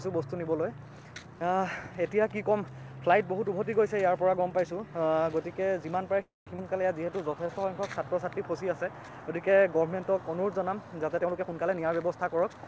আহিছোঁ বস্তু নিবলৈ এতিয়া কি ক'ম ফ্লাইট বহুত উভতি গৈছে ইয়াৰ পৰা গম পাইছোঁ গতিকে যিমান পাৰে সিমান সোনকালে ইয়াত যিহেতু যথেষ্ট সংখ্যক ছাত্ৰ ছাত্ৰী ফচি আছে গতিকে গভমেণ্টক অনুৰোধ জনাম যাতে তেওঁলোকে সোনকালে নিয়াৰ ব্যৱস্থা কৰক